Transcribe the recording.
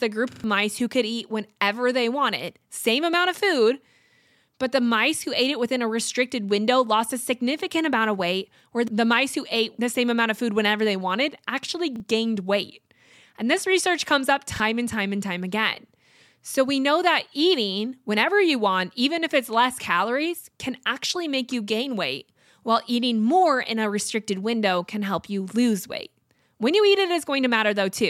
the group of mice who could eat whenever they wanted, same amount of food, but the mice who ate it within a restricted window lost a significant amount of weight, where the mice who ate the same amount of food whenever they wanted actually gained weight. And this research comes up time and time and time again. So we know that eating whenever you want, even if it's less calories, can actually make you gain weight while eating more in a restricted window can help you lose weight. When you eat it is going to matter though, too.